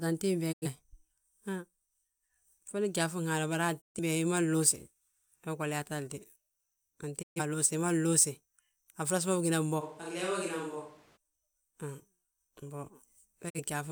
antimbi he gayi, he fondi gyaaŧin Haala. Bari antimbi he hi ma nluusi, we goliyaatali de, antimba aluuse, hima nluusi. A frasa bâginan bo, a gilee bâgina bo, han mbo, we gí gyaaŧin